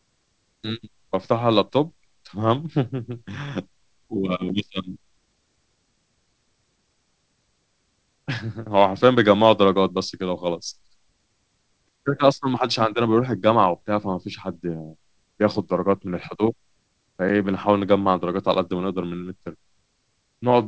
مم. بفتحها على اللابتوب تمام ومثلا هو حرفيا بيجمعوا درجات بس كده وخلاص كده أصلا ما حدش عندنا بيروح الجامعة وبتاع فما فيش حد بياخد درجات من الحضور فايه بنحاول نجمع درجات على قد ما نقدر من الميد تيرم نقعد